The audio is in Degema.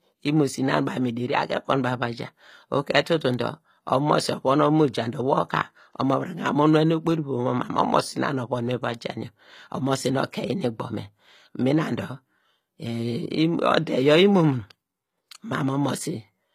baw me deriya ka evon baw va jaa uketutu dor omosi ovon wor ova mo ja dor wor ka omovuram mu nune okporivom wor ma mu omosi na nu ovom me va jan yor, omosi nu okeyin nu igbor me nuna dor imo ode yor imo munu mam mu omosi